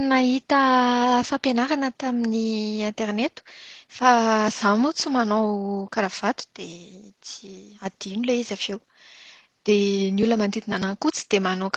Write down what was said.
nahita fampiaarana tamin'ny aterineto. Fa izaho moa tsy manao kravaty dia tsy adino ilay izy avy eo. Dia ny olona manodidina anahy koa tsy dia manao